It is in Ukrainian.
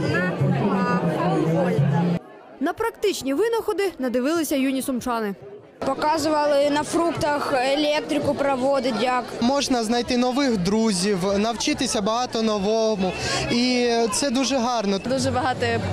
равна на практичні винаходи надивилися юні сумчани. Показували на фруктах електрику, проводить як можна знайти нових друзів, навчитися багато новому, і це дуже гарно. Дуже багато е,